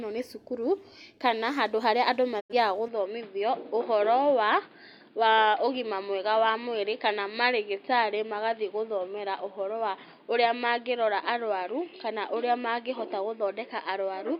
nĩ cukuru kana handũ harĩa andũ mathiaga gũthomithio ũhoro wa ũgima mwega wa mwĩrĩ , kana marĩgĩtarĩ magathiĩ gũthomera ũhoro wa ũrĩa mangĩhota arwaru , kana ũrĩa mangĩhota gũthondeka arwaru